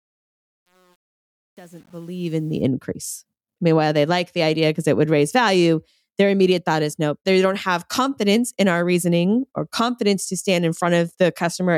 is that sales doesn't believe in the increase. I mean, while they like the idea because it would raise value, their immediate thought is nope. They don't have confidence in our reasoning or confidence to stand in front of the customer